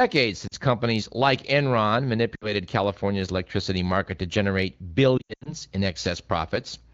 decade since companies like Enron manipulated California's electricity market to generate billions in excess profits.